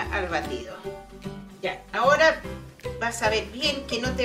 al batido. Ya, ahora vas a ver bien que no te